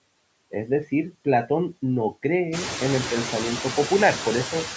Es decir, Platón no cree en el pensamiento popular, por eso